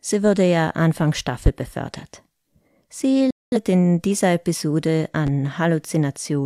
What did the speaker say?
Sie wurde ja Anfang Staffel befördert. Sie leidet in dieser Episode an Halluzinationen.